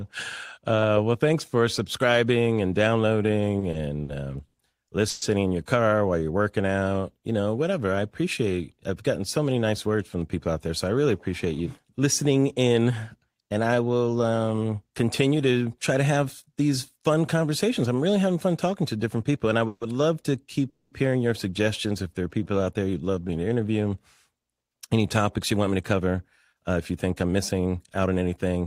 well, thanks for subscribing and downloading and um, listening in your car while you're working out. You know, whatever. I appreciate. I've gotten so many nice words from the people out there, so I really appreciate you listening in and I will um, continue to try to have these fun conversations. I'm really having fun talking to different people, and I would love to keep hearing your suggestions. If there are people out there you'd love me to interview, any topics you want me to cover, uh, if you think I'm missing out on anything,